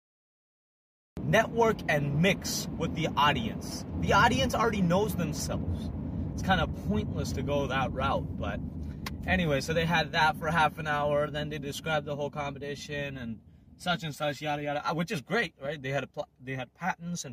network and mix with the audience. The audience already knows themselves. It's kind of pointless to go that route, but anyway, so they had that for half an hour. Then they described the whole competition and such and such, yada yada, which is great, right? They had a they had patents, and